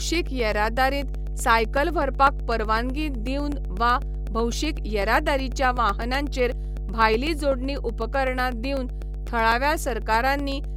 भौशीक येरादारींत सायकल व्हरपाक परवानगी दिवन वा भौशीक येरादारीच्या वाहनांचेर भायली जोडणी उपकरणां दिवन थळाव्या सरकारांनी